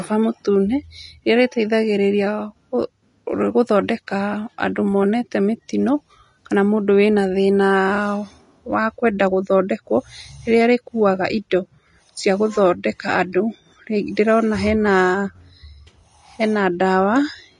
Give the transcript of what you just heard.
mũtune, rĩrĩa rĩteithagĩrĩria gũthondeka andũ monete mĩtino, kana mũndũ wĩna thĩnaa wa kwenda gũthondekwo, rĩrĩa rĩkuaga indo, cia gũthondeka andũ. Nĩndĩrona hena hena ndawa,